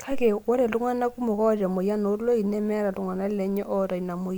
Kake, ore iltungana kumok oota emoyian ooloik nemeeta iltung'ana lenye oota ina